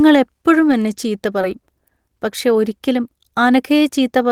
നിങ്ങൾ എപ്പഴും എന്നെ ചീത്ത പറയും, പക്ഷെ ഒരിക്കലും അനഘയെ ചീത്ത